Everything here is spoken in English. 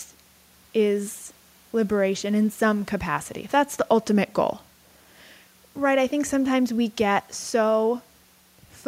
is liberation in some capacity, if that's the ultimate goal, right? I think sometimes we get so